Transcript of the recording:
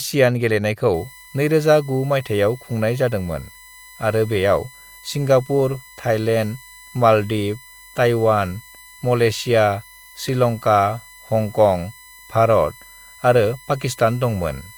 एशियान गेलेनायखौ 2009 मायथाइयाव खुंनाय जादोंमोन आरो बेयाव Singapore, Thailand, Maldives, Taiwan, Malaysia, Sri Lanka, Hong Kong, Bharat आरो पाकिस्तान दंमोन।"